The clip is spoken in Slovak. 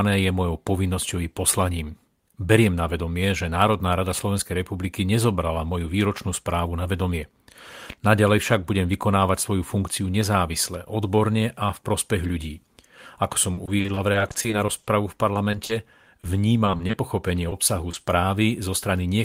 je mojou povinnosťou i poslaním. Beriem na vedomie, že Národná rada Slovenskej republiky nezobrala moju výročnú správu na vedomie. Naďalej však budem vykonávať svoju funkciu nezávisle, odborne a v prospech ľudí. Ako som uviedla v reakcii na rozpravu v parlamente, vnímam nepochopenie obsahu správy zo strany